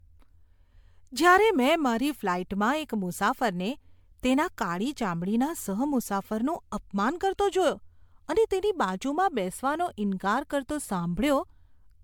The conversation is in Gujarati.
જ્યારે મેં મારી ફ્લાઇટમાં એક મુસાફરને તેના કાળી ચામડીના સહ મુસાફરનું અપમાન કરતો અને તેની બાજુમાં બેસવાનો ઇન્કાર કરતો સાંભળ્યો